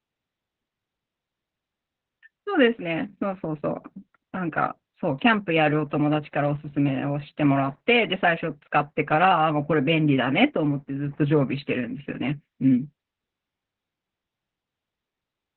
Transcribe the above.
そうですね。そうそうそう。なんか、そう、キャンプやるお友達からおすすめをしてもらって、で、最初使ってから、あ、もうこれ便利だねと思ってずっと常備してるんですよね。うん。